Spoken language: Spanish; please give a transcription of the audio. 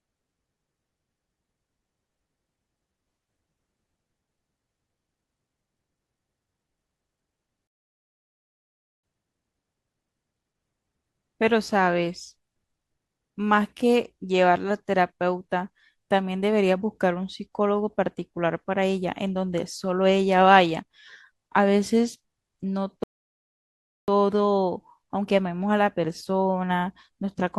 Pero sabes, más que llevarla a terapeuta, también debería buscar un psicólogo particular para ella, en donde solo ella vaya a veces no todo, aunque amemos a la persona, nuestra